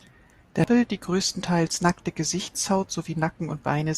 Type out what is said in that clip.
Der Schnabel, die größtenteils nackte Gesichtshaut sowie Nacken und Beine